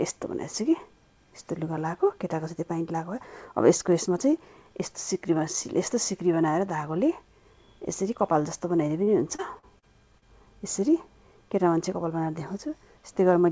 यस्तो बनाएको छु कि यस्तो लुगा लगाएको केटाको चाहिँ त्यो प्यान्ट लगाएको अब यसको यसमा चाहिँ यस्तो सिक्रीमा सि यस्तो सिक्री बनाएर धागोले यसरी कपाल जस्तो बनाइदिए पनि हुन्छ यसरी केटा मान्छे कपाल बनाएर देखाउँछु यस्तै गरेर